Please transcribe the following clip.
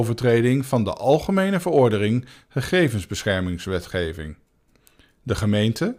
overtreding van de Algemene Verordening Gegevensbeschermingswetgeving. De gemeente